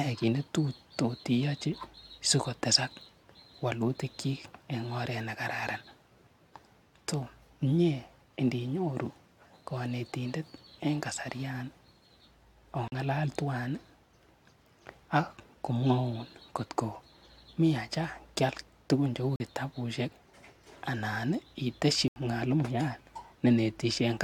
nee kiit netotiyochi sigotesak wolutik kyiik en oreet negararan, myee ninyoru konetindet en kasaryaan ongalal twaan ak komwouun kot komii acha kyaal tuguk cheuu kitabushek anan iih itesyi mwalimuyaan nenetisye en